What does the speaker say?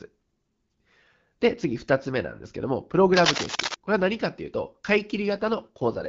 で、次二つ目なんですけども、プログラム形式。これは何かっていうと、買い切り型の講座で